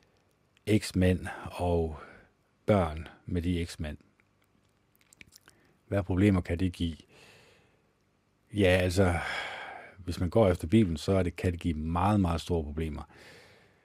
eksmænd og børn med de eksmænd. Hvad problemer kan det give? Ja, altså, hvis man går efter Bibelen, så er det, kan det give meget, meget store problemer.